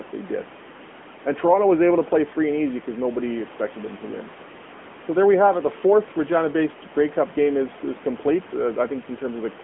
what they did. And Toronto was able to play free and easy because nobody expected them to win. So there we have it. The fourth Regina-based Grey Cup game is is complete. Uh, I think in terms of the